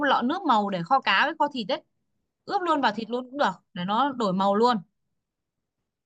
lọ nước màu để kho cá với kho thịt ấy. Ướp luôn vào thịt luôn cũng được để nó đổi màu luôn.